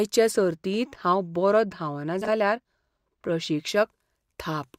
आयचे सर्तींत हांव बरो धांवना जाल्यार प्रशिक्षक